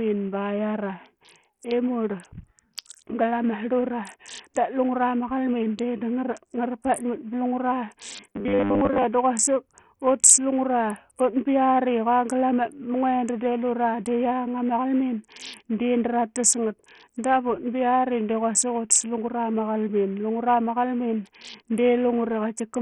ba yiara i murl gal ama srlura. Da lungura ma qalmin de da ngara ngara paikmat ba lungura de lungura i da quasik utas lungura. Ut ba yiari qua gal ama ma nguenda da lura de yiang ama qalmin de da ratas ngat davut ba yiari de quasik utas lungura ma qalmin. Lungura ma qalmin de lungure qaitika